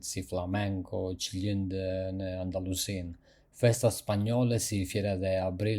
si flamenco, që lind në Andaluzinë. Festat spanjolle, si Feria de Abril